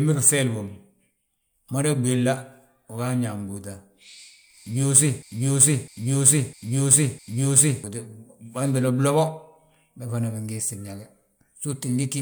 glimbiri gŧeeli gommu, umada wi ɓéŧina uga wi ñaa gbúuta. Byuusi, gbúuta, Bo wentele blobo, be fana bin ngiisi bñege, sirtu ngi bgí